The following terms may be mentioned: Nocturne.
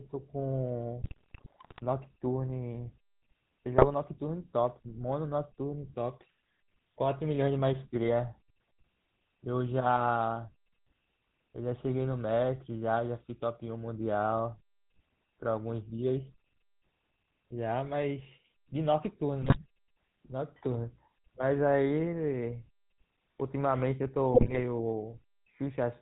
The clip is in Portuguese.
tô com Nocturne. Eu jogo Nocturne top, mono Nocturne top. quatro milhões de maestria. Eu já, eu já cheguei no mestre, já, já fui top um mundial por alguns dias. Já, mas de Nocturne, né? Nocturno. Mas aí, ultimamente eu tô meio Xuxa assim,